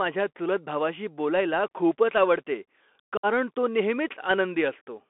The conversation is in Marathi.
माझ्या चुलत भावाशी बोलायला खूपच आवडते, कारण तो नेहमीच आनंदी असतो.